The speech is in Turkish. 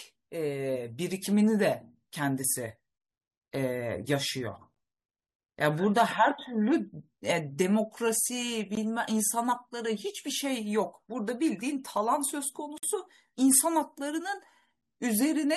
e, birikimini de kendisi e, yaşıyor. Ya burada her türlü e, demokrasi, bilme insan hakları hiçbir şey yok. Burada bildiğin talan söz konusu insan haklarının üzerine